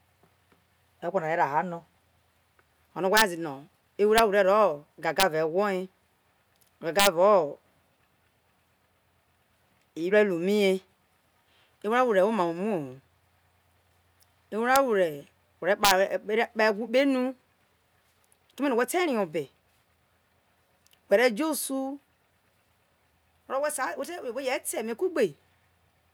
ewo re reha no ono waye ze no ewure awure oro gaga evao ewo ye gaga evo irue ru mi ye awura wure woma umoho ewura wure ore kpa ewo kpe unu keme no we te rio one were so osu orono we sa we bu je ta eme kugbe